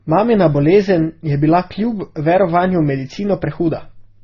Mamina bolezen je bila kljub verovanju v medicino prehuda.